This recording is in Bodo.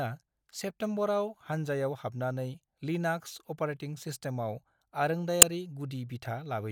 सेप्टेमबराव हानजायाव हाबनानै लिनाक्स अपारेटिं सिस्टमाव आरोंदायारि गुदि बिथा लाबोयो